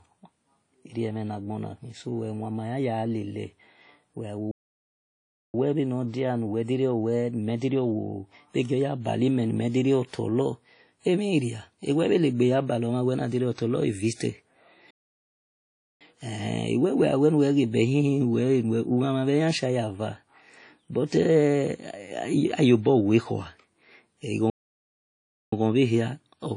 eghon ghon bhe hia